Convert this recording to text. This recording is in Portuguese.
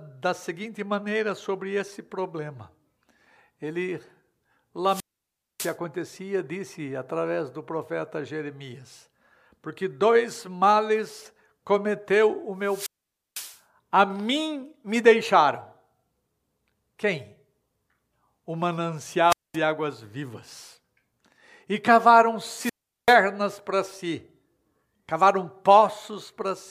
da seguinte maneira sobre esse problema. Ele, acontecia, disse através do profeta Jeremias: Porque dois males cometeu o meu A mim me deixaram. Quem? O manancial de águas vivas. E cavaram cisternas para si, cavaram poços para